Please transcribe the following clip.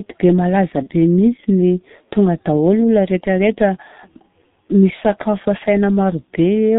fety be malaza be mintsiny, tonga daholo ny olona rehetraretra, misy sakafo asaina marobe eo.